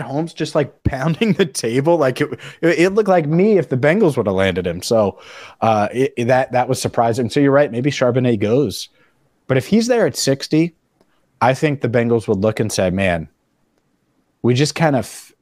Holmes just like pounding the table? Like it, it looked like me if the Bengals would have landed him. So uh, it, that that was surprising. So you're right. Maybe Charbonnet goes, but if he's there at 60, I think the Bengals would look and say, "Man, we just kind of f-